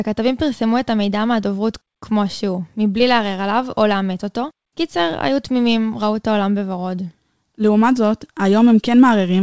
שהכתבים פרסמו את המידע מהדוברות כמו שהוא, מבלי לערער עליו או לאמת אותו. קיצר, היו תמימים, ראו את העולם בוורוד. לעומת זאת, היום הם כן מערערים